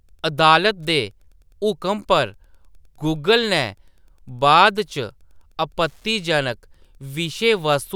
अदालत दे हुकम पर गूगल नै बाद इच आपत्तिजनक विशे-वस्तुएं